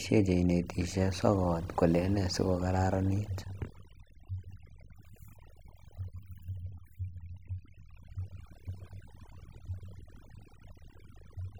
cheinetishe sokat kolene si kokarnit?